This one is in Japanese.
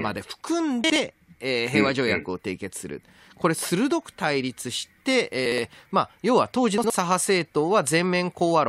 まで含んで、えー、平和条約を締結する。これ鋭く対立して、えー、まあ、要は当時の左派政党は全面講和